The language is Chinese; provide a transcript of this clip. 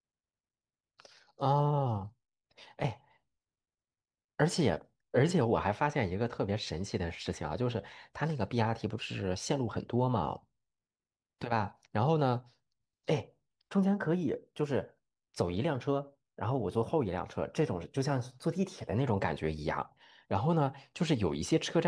啊，哎，而且而且我还发现一个特别神奇的事情啊，就是它那个 BRT 不是线路很多嘛，对吧？然后呢，哎，中间可以就是走一辆车，然后我坐后一辆车，这种就像坐地铁的那种感觉一样。然后呢，就是有一些车